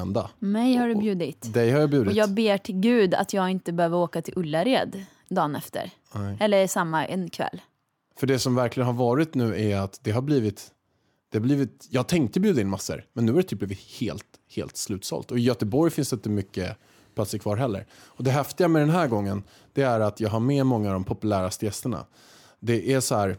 enda. Mig har du bjudit. Och dig har jag bjudit. Och jag ber till Gud att jag inte behöver åka till Ullared dagen efter. Nej. Eller samma en kväll. För det som verkligen har varit nu är att det har blivit... Det har blivit jag tänkte bjuda in massor, men nu har det typ blivit helt, helt slutsålt. Och i Göteborg finns det inte mycket platser kvar heller. Och det häftiga med den här gången, det är att jag har med många av de populäraste gästerna. Det är så här,